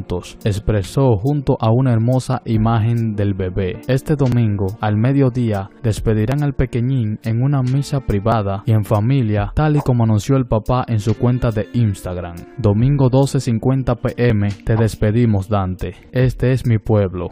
juntos, expresó junto a una hermosa imagen del bebé. Este domingo, al mediodía, despedirán al pequeñín en una misa privada y en familia, tal y como anunció el papá en su cuenta de Instagram. Domingo 12.50 pm, te despedimos Dante. Este es mi pueblo,